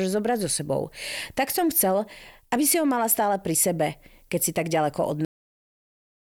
zobrať so sebou. Tak som chcel, aby si ho mala stále pri sebe keď si tak ďaleko od